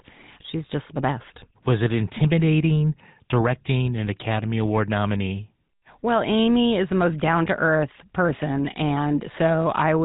She's just the best. Was it intimidating directing an Academy Award nominee? Well, Amy is the most down to earth person. And so I would